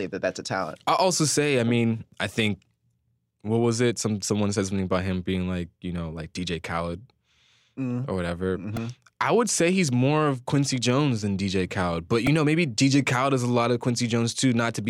believe that that's a talent. I also say, I mean, I think what was it? Some someone said something about him being like, you know, like DJ Khaled mm. or whatever. Mm-hmm. I would say he's more of Quincy Jones than DJ Khaled, but you know, maybe DJ Khaled is a lot of Quincy Jones too. Not to be